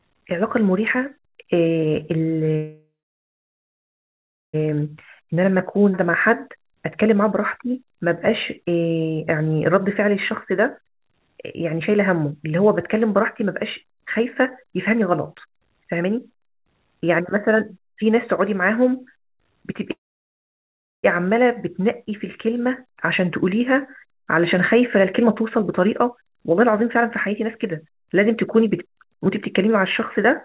العلاقة المريحة آه، ال- إن أنا لما أكون قاعدة مع حد أتكلم معاه براحتي ما بقاش آه، يعني رد فعل الشخص ده آه، يعني شايلة همه اللي هو بتكلم براحتي ما بقاش خايفة يفهمني غلط فاهماني يعني مثلا في ناس تقعدي معاهم بتبقي عمالة بتنقي في الكلمة عشان تقوليها علشان خايفة لا الكلمة توصل بطريقة والله العظيم فعلا في حياتي ناس كده لازم تكوني بت... وانت بتتكلمي مع الشخص ده